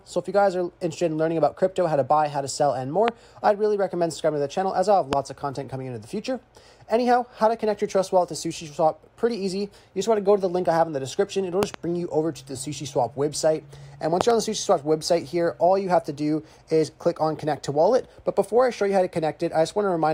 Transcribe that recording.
So if you guys are interested in learning about crypto, how to buy, how to sell, and more, I'd really recommend subscribing to the channel as I'll have lots of content coming into the future. Anyhow, how to connect your Trust Wallet to Sushi Swap, pretty easy. You just want to go to the link I have in the description. It'll just bring you over to the Sushi Swap website. And once you're on the Sushi Swap website here, all you have to do is click on connect to wallet. But before I show you how to connect it, I just want to remind